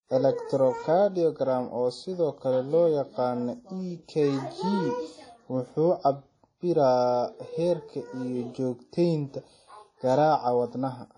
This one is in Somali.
Electrocardiogram, oo sidoo kale loo yaqaan EKG, wuxuu cabbiraa heerka iyo joogteynta garaaca wadnahaaga.